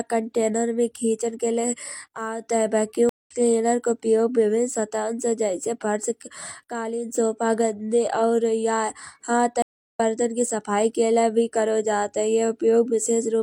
कंटेनर में खीचन के लिए आत है। वैक्युम क्लीनर को उपयोग विविध सतहन से जैसे फर्श कालीन सोफा गंदे और या यहां तक पर्दन के सफाई के लिए भी करौ जात है। यह उपयोग विशेषरूप